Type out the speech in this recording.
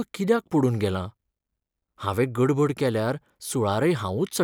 कित्याक पडून गेलां? हांवें गडबड केल्यार सुळारय हांवूच